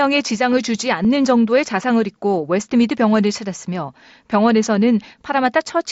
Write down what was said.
지장을 주지 않는 정도의 자상을 입고 웨스트미드 병원을 찾았으며 병원에서는 파라마타 처치